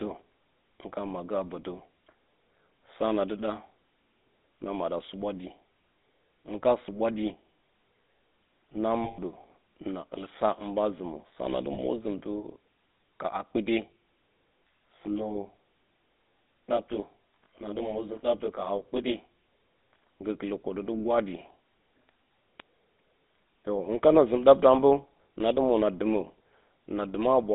hunk maggə haa badə sa na du də na madd a subwa dii, hiuka subwa dii, na madd a na ul sa na, ɓa zimə sa na du mu zimtə ka hakpite sɨnə dabtə, na dɨ muno zim dabtə ka hakpite gokulə kottə ndɨ gwadi to hin kanzim dabtə ambə na dɨ mwə na dumə na dimwə habwangye